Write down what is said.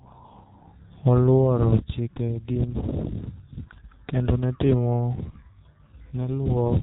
oluoro chikegi kendo netimo, neluo